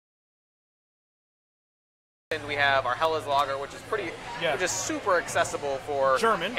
end we have our Helles Lager, which is pretty, yeah. which is super accessible for German.